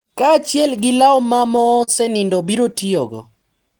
Kaachiel gi law ma moosenindo biro tiyogo.